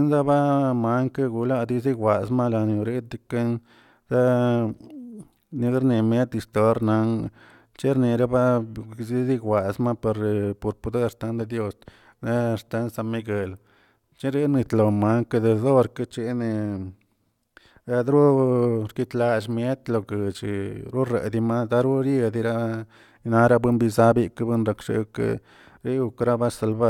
lava banka guladizii baz maladerini gurietike nirnimieti stor nan cherneriba bokedizi smawa por poder xtan de dios lken xtan san miguel cheri mitlomankə dedor kechini ladroo tallmiet lo guch orredi madad brie diraa nara buebizabi buendeksheke egokraba salvar